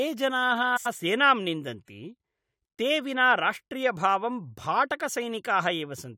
जनाः सेनां निन्दन्ति ते विना राष्ट्रियभावं भाटकसैनिकाः एव सन्ति।